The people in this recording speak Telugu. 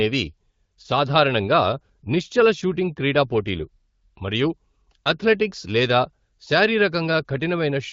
అనేవి, సాధారణంగా నిశ్చల షూటింగ్ క్రీడా పోటీలు, మరియు అథ్లెటిక్స్ లేదా శారీరకంగా కఠినమైన